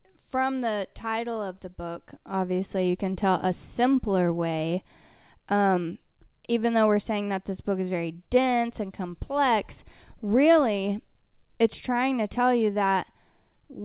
from the title of the book, obviously, you can tell a simpler way. Um, even though we're saying that this book is very dense and complex, really, it's trying to tell you that